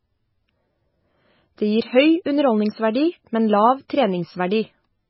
Det gir høy underholdningsverdi, men lav treningsverdi.